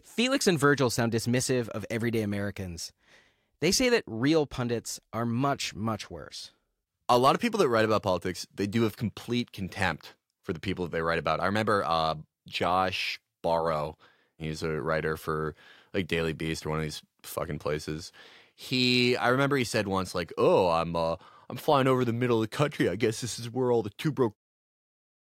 Felix and Virgil sound dismissive of everyday Americans, they say that real pundits are much, much worse. A lot of people that write about politics, they do have complete contempt for the people that they write about. I remember uh, Josh Barro, he's a writer for like Daily Beast or one of these fucking places. He, I remember he said once, like, "Oh, I'm uh, I'm flying over the middle of the country. I guess this is where all the two broke girls viewers